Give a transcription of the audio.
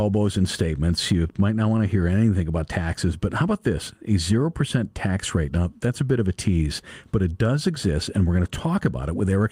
elbows in statements, you might not want to hear anything about taxes, but how about this? A 0% tax rate. Now, that's a bit of a tease, but it does exist and we're going to talk about it with Eric